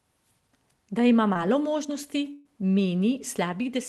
Da ima malo možnosti, meni slabih